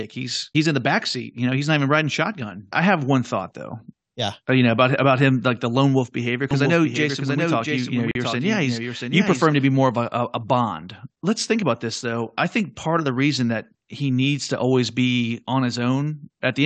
He's he's in the backseat. You know, he's not even riding shotgun. I have one thought though, yeah. Uh, you know, about about him like the lone wolf behavior. Cause I know Jason, when we talked, you you know, you were saying, yeah, he's you prefer him to be more of a, a bond. Let's think about this though. I think part of the reason that he needs to always be on his own. At the